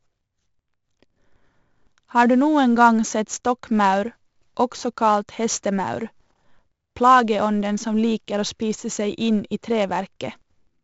Har du noen gang sett stokkmaur, også kalt hestemaur, plageånden som liker å spise seg inn i treverket?